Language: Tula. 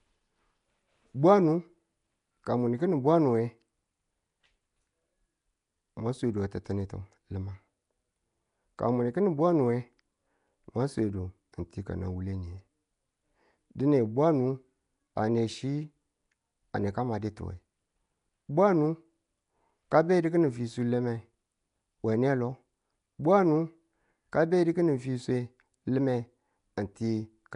bwanu ka mun ki̱nin bwanu nge mu swadu we ti̱ttinitu limang, ka mun ki̱nin bwanu nge mwa swadu ng ti kano wure niye dine bwanu a ne chi a neka madu ti we, bwanu ka bedi ki̱nin fwiselime we ne lo, bwanu ka bedi ki̱ning fiswe lime ng ti ka